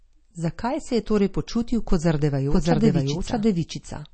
Zakaj se je torej počutil kot zardevajoča devičica?